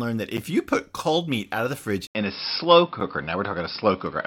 learned that if you put cold meat out of the fridge in a slow cooker, now we're talking a slow cooker, and